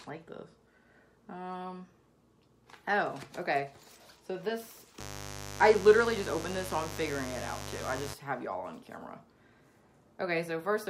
like this. Um, oh, okay. So this, I literally just opened this, so I'm figuring it out too. I just have y'all on camera. Okay, so first